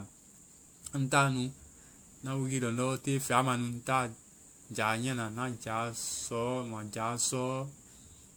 Ŋ taa nu, wiki lɔndɔ te fɛa ma nu. Ŋ ta jaa nyia na. Na jaa sɔɔ. Mua jaa sɔɔ,